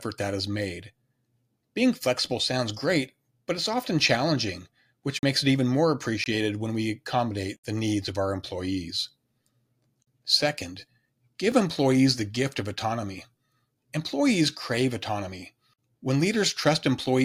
effort that is made. Being flexible sounds great, but it's often challenging, which makes it even more appreciated when we accommodate the needs of our employees. Second, give employees the gift of autonomy. Employees crave autonomy. When leaders trust employees